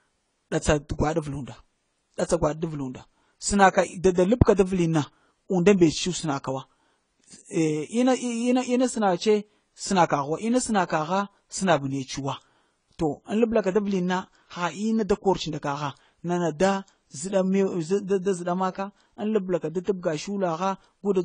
ɗatsa t'gwaɗa avla unda, ɗatsa gwaɗ da vla und səena ka dada lapka da vliŋ na unda mbetu səena ka wa eh eh ina-ina-inba tsnatse sna kagha wa ina na kaha snab netse wa. To ŋ labla ka da vlin na, ha inna da kor ce nda kagha, nana da zhɗa mew da da zhɗa maka ŋ labla ka da t'bga shula hagu da